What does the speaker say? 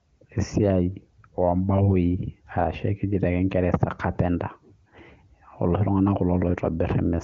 esiai ombawoi arashu ekeji te kingeresa carpenter iloshi tung'anak kulo loitobirr